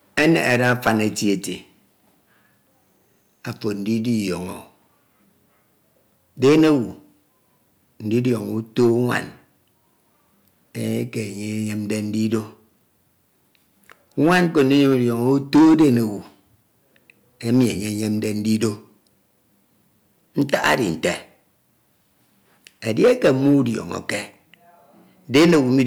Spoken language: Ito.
Enehere, afan eti eti atie afo ndidiọñọ, den owu ndidiọño utọ anwan eke enye eyemde ndido, nusan ndidiọñọ uto edenown enu enye eyemda ndido. Ntak edi nte edieke mudiọñọke denowu